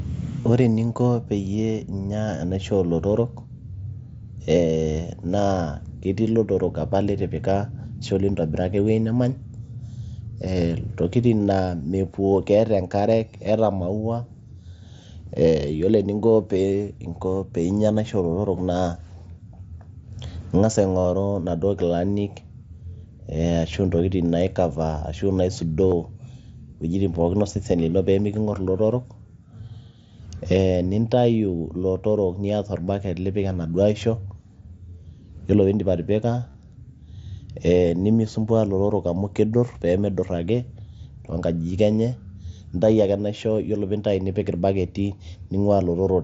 ore eninko peyie inyia enaisho oolotorok ee naa ketii ilotorok apa litipika ashua lintobiraka ewueji nemany ee intokitin naa mepuo keeta enkare keeta maua eeyiolo eninko pee inyia enaisho oolotorok naa ing'as aing'oru inaduo kilanik ashu intokitin nai cover ashu inaisudoo wuejitin pookin osesen lino peemiking'orr ilotorok ee nintayu ilotorok niata orbaket lipik enaduo aisho yiolo piindip atipika ee nemisumbua ilotorok amu kidurr peemidurr ake toonkajijik enye intai ake enaisho yiolo piintai nipik irbaketi ning'ua ilotorok